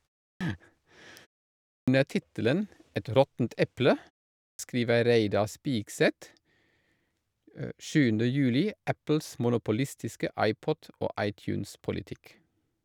Under tittelen «Et råttent eple» beskriver Reidar Spigseth 7. juli Apples monopolistiske iPod- og iTunes-politikk.